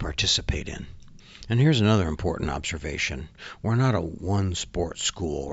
participate in. And here's another important observation. We're not a one sport school.